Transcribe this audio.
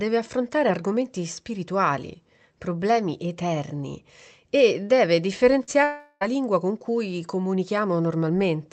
deve affrontare argomenti spirituali, problemi eterni e deve differenziarsi lingua con cui comunichiamo normalmente.